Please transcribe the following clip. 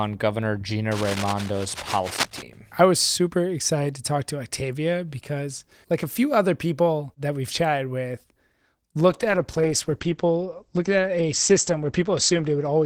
Governor Gina Raimondo's policy team. I was super excited to talk to Octavia because, like a few other people that we've chatted with, looked at a place where people looked at a system where people assumed it would always